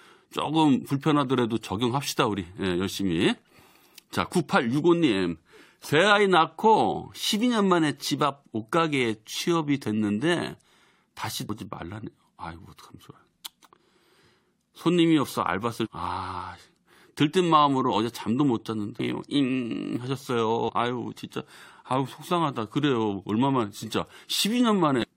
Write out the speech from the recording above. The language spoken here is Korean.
조금 불편하더라도 적용합시다 우리 예, 열심히 자 9865님 새 아이 낳고 12년 만에 집 앞 옷가게에 취업이 됐는데 다시 나오지 말라네요 아이고 어떡참 좋아. 손님이 없어 알바 쓸 아 들뜬 마음으로 어제 잠도 못 잤는데 속상해요. 잉 하셨어요. 아유 진짜 아유 속상하다. 그래요. 얼마만 진짜 12년 만에